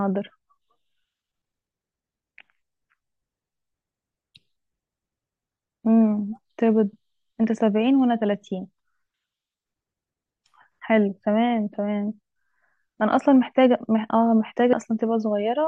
حاضر مم. تقبض انت سبعين وانا تلاتين حلو تمام تمام انا اصلا محتاجه مح... اه محتاجه اصلا تبقى صغيره